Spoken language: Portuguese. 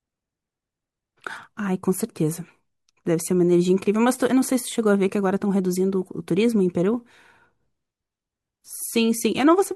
Ai, com certeza. Deve ser uma energia incrível, mas tu- eu não sei se tu chegou a ver que agora estão reduzindo o o turismo em Peru. Sim, sim. Eu não vou saber